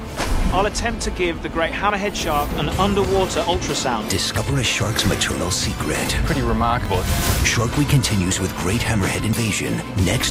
I'll attempt to give the great hammerhead shark an underwater ultrasound. Discover a shark's maternal secret. Pretty remarkable. Shark Week continues with Great Hammerhead Invasion. Next